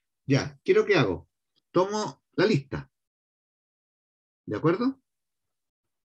Ya, quiero que hago? Tomo la lista. ¿De acuerdo?